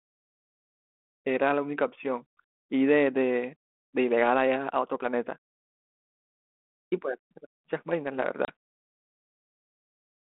era la única opción. Y de, de, de ilegal allá a otro planeta. Y pues, muchas vainas, la verdad.